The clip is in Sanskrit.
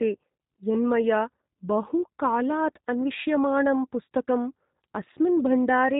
यन्मया बहुकालात् अन्विष्यमाणं पुस्तकम् अस्मिन् भण्डारे